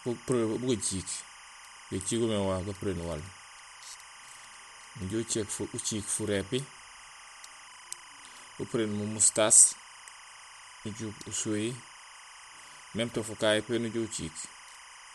gupuréén yo bu gaceek. Geceek goomé wa gapureen waal. Nujuhé uceek furépi upureen mu mustaas nuceek usuwéhi méém ton fukahi nujuhé uceek.